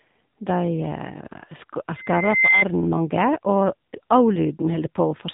De ska skarrer på r-en, mange, og ao-lyden holder på å